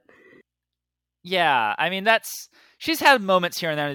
Yeah, I mean that's she's had moments here and there in this